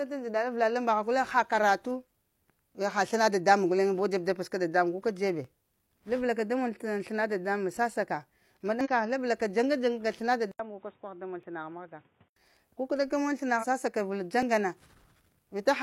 ndzəɗa avəla lambagh guleŋ ha karatu, aiya ha sləna dadamuŋ guleŋ mbawa dzeb da pəg ka dadamuŋ guleŋ, gu ka dzebe labla ka da mon sləna dadamuŋ sasak məɗa-mədə ka labla ka dzaŋga-dzaŋga ka sləna dadamuŋ gu ka səgha da man slənagh mahga kukəɗa ka mon slənagh sassa ka vəl dzaŋga na vita